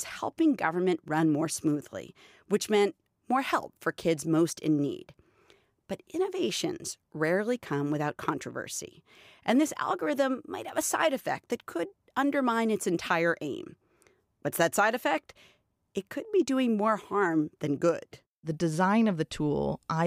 helping government run more smoothly, which meant more help for kids most in need. But innovations rarely come without controversy, and this algorithm might have a side effect that could undermine its entire aim. What's that side effect? It could be doing more harm than good. The design of the tool, I